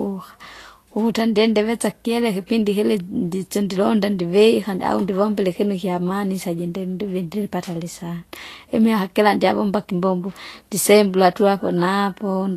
uvuta ndi ndiveza kile kipindi kile n- nditsi ndilonde ndivika au ndivomile ikinu ikyamana isaji ndi- ndivi- ndiripata lisana. Imiaka kila ndyavombaki imbombo, ndisembula tu hapo na hapo